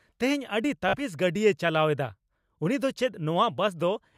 ᱛᱮᱦᱮᱧ ᱟᱹᱰᱤ ᱛᱟᱹᱯᱤᱥ ᱜᱟᱹᱰᱤᱭ ᱪᱟᱞᱟᱣ ᱮᱫᱟ ᱾ ᱩᱱᱤ ᱫᱚ ᱪᱮᱫ ᱱᱚᱶᱟ ᱵᱟᱥᱫᱚ